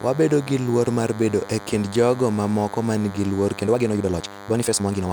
Wabedo gi luor mar bedo e kind jogo mamoko ma nigi luor kendo wageno yudo loch, Boniface Mwangi nowacho.